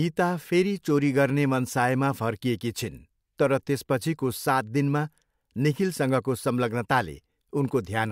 मिता फेरि चोरी गर्ने मनसायमा फर्किएकी छिन्, तर त्यसपछिको सात दिनमा निखिलसँगको संलग्नताले उनको ध्यान